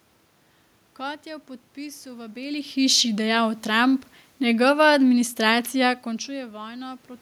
Kot je ob podpisu v Beli hiši dejal Trump, njegova administracija končuje vojno proti